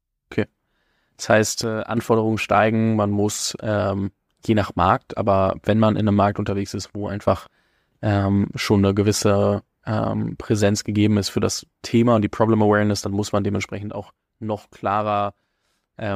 Okay. Das heißt, äh, Anforderungen steigen, man muss ähm, je nach Markt, aber wenn man in einem Markt unterwegs ist, wo einfach ähm, schon eine gewisse ähm, Präsenz gegeben ist für das Thema und die Problem Awareness, dann muss man dementsprechend auch noch klarer ähm,